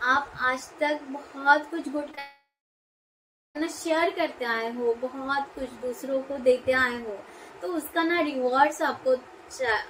आप आज तक बहुत कुछ गुड ना शेयर करते आए हो बहुत कुछ दूसरों को देते आए हो तो उसका ना रिवॉर्ड्स आपको